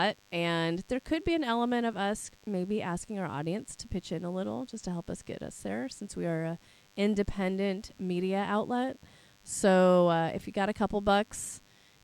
and there could be an element of us maybe asking our audience to pitch in a little just to help us get us there, since we are a independent media outlet. So uh, if you got a couple bucks